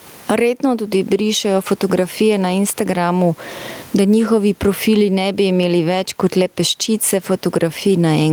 Redno tudi brišejo fotografije na Instagramu, da njihovi profili ne bi imeli več kot le peščice fotografij